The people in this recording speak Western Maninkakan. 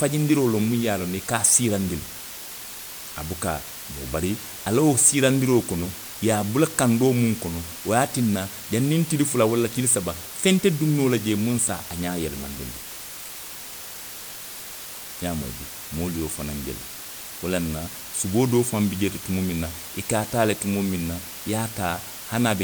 fajindiroo loŋ muŋ ye a loŋ ne i ka a siirandi le. A buka moo, bari a la wo siirandiroo kono, i ye a bula kandoo muŋ kono. wo ye a tinna, janniŋ tili fula, walla tili saba, feŋ te duŋ noo la jee muŋ se a ňaa yelemandi noo. I ye a moyi dii, moolu ye wo fanaŋ je le. Wolaŋ na suboo doo faŋo bi jee to tumoo miŋ na, i ka a taa le tumoo miŋ na, i ye a taa hani abe